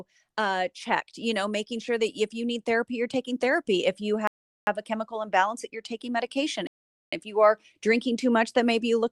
uh, checked you know making sure that if you need therapy you're taking therapy if you have a chemical imbalance that you're taking medication if you are drinking too much that maybe you look